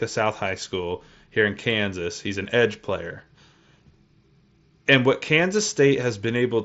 South High School here in Kansas. He's an edge player, and what Kansas State has been able